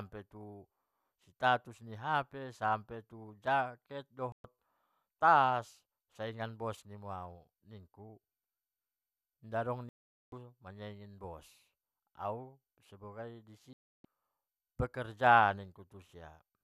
sampe tu hape, sampe tu jaket sampe tu tas. na saingan ni bos mu au nikku. inda dong niatku manyaingi ho au gari anggo disi bekerja nikku tusia.